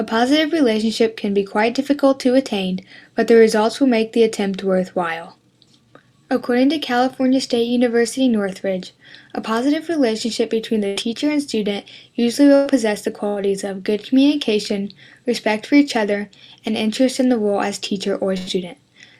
positive relationship can be quite difficult to attain, but the results will make the attempt worthwhile. According to California State University Northridge, a positive relationship between the teacher and student usually will possess the qualities of good communication, respect for each other, and interest in the role as teacher or student.